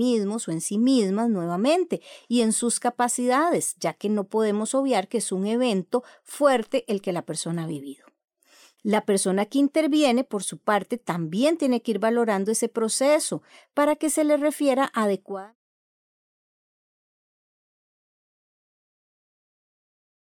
mismos o en sí mismas nuevamente y en sus capacidades, ya que no podemos obviar que es un evento fuerte el que la persona ha vivido. La persona que interviene, por su parte, también tiene que ir valorando ese proceso para que se le refiera adecuadamente a otras instancias que le vayan a prestar ayuda. Recordemos que la persona